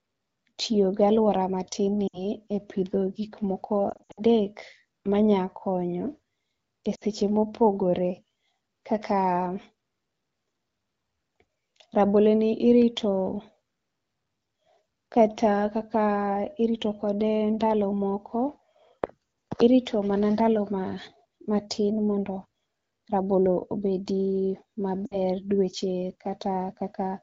tiyo gi aluora ma tin ni e pidho gik moko adek ma nya konyo ne seche ma opogore kaka rabolo ni irito kata kaka irito kode ndalo moko irito mana ndalo matin mondo rabolo obedi ma ber dweche kata kata